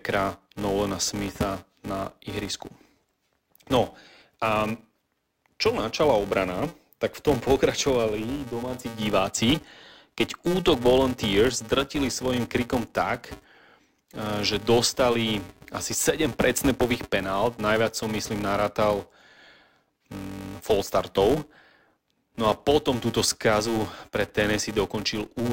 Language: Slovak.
Nolana Smitha na ihrisku. No a čo načala obrana, tak v tom pokračovali domáci diváci, keď útok Volunteers drtili svojim krikom tak, e, že dostali asi 7 predsnepových penál, najviac som myslím narátal mm, fall startov. No a potom túto skazu pre Tennessee dokončil